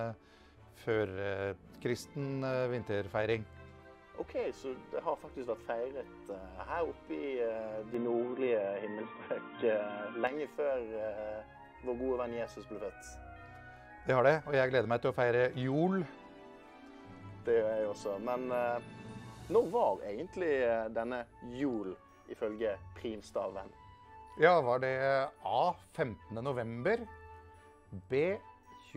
førkristen eh, vinterfeiring. OK, så det har faktisk vært feiret uh, her oppe i uh, de nordlige himmelstrøk uh, lenge før vår gode venn Jesus ble født. Det har det, og jeg gleder meg til å feire jul. Det gjør jeg også. Men når var egentlig denne jul, ifølge primstaven? Ja, var det A 15. november, B